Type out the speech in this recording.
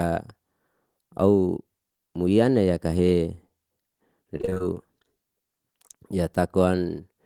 aw muyana yakahe, lew ya takwan,